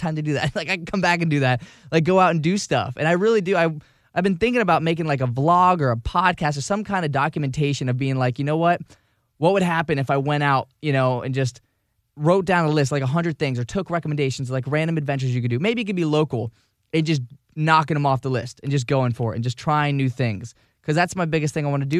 time to do that. like I can come back and do that. Like go out and do stuff. And I really do. I I've been thinking about making like a vlog or a podcast or some kind of documentation of being like, you know what? What would happen if I went out, you know, and just wrote down a list like 100 things or took recommendations like random adventures you could do. Maybe it could be local and just knocking them off the list and just going for it and just trying new things. Cuz that's my biggest thing I want to do